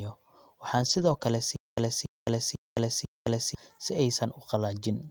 waxaan sidoo kale si aysan u qallajin.